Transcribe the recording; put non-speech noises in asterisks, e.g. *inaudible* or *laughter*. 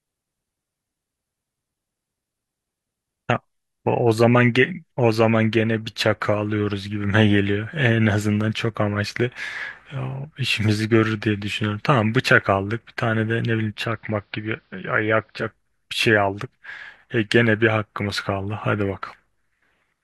Ha, o o zaman ge- o zaman gene bir çakı alıyoruz gibime *laughs* geliyor. En azından çok amaçlı ya, işimizi görür diye düşünüyorum. Tamam bıçak aldık. Bir tane de ne bileyim çakmak gibi ya- yakacak bir şey aldık. E, gene bir hakkımız kaldı. Hadi bakalım.